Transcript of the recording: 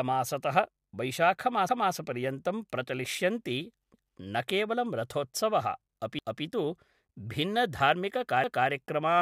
माघमासतः वैशाखमासपर्यन्तं प्रचलिष्यन्ति न केवलं रथोत्सवः अपि तु भिन्नधार्मिककार्यक्रमाः